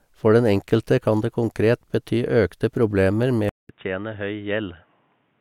For den enkelte kan det konkret bety økte problemer med å betjene høy gjeld.